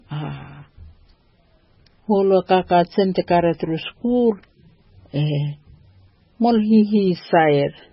Hualu a kakajen te ka ria turu school, e mol hihisair.